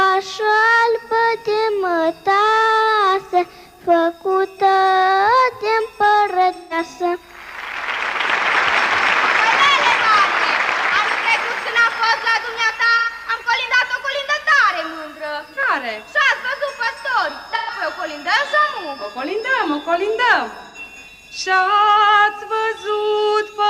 colindăm sau nu? O colindăm, o colindăm. Și-ați văzut